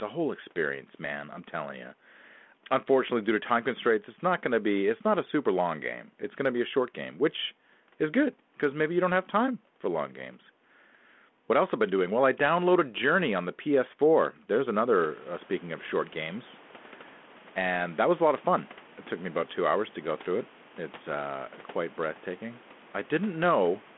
a whole experience, man. I'm telling you. Unfortunately, due to time constraints, it's not going to be it's not a super long game. It's going to be a short game, which is good because maybe you don't have time for long games. What else I've been doing? Well, I downloaded Journey on the PS4. There's another uh, speaking of short games, and that was a lot of fun. It took me about two hours to go through it. It's uh, quite breathtaking. I didn't know